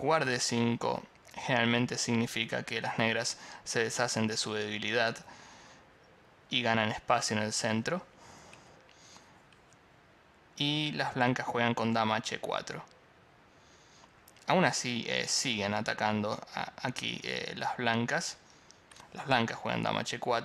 Jugar D5 generalmente significa que las negras se deshacen de su debilidad y ganan espacio en el centro. Y las blancas juegan con dama H4. Aún así eh, siguen atacando aquí eh, las blancas. Las blancas juegan dama h4.